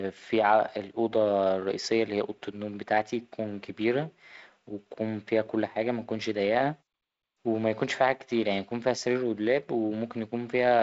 في الأوضة الرئيسية اللي هي أوضة النوم بتاعتي تكون كبيرة وتكون فيها كل حاجة متكونش ضيقة وميكنش فيها حاجات كتيرة يعني يكون فيها سرير ودولاب وممكن يكون فيها